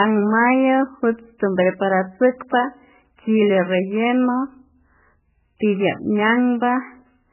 anhmayä jutztä mpreparatzäkpa chile relleno, titya'p nyanhpa